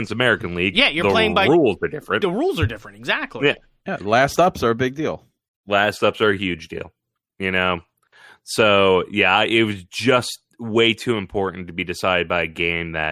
American League. Yeah, you're the playing by rules are different. The rules are different, exactly. Yeah, yeah. Last ups are a big deal. Last ups are a huge deal. You know, so yeah, it was just way too important to be decided by a game that,